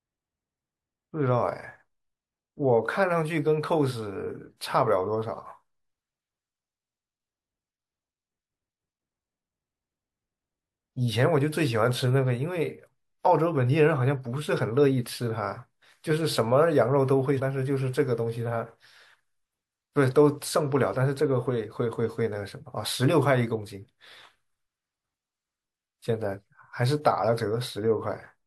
不知道哎，我看上去跟 c o s 差不了多少。以前我就最喜欢吃那个，因为澳洲本地人好像不是很乐意吃它，就是什么羊肉都会但是就是这个东西它不是都剩不了，但是这个会会会会那个什么啊，十六块一公斤，现在还是打了折十六块。